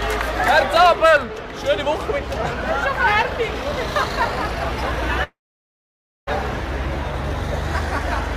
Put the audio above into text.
Double! Schöne Woche mit Schon fertig.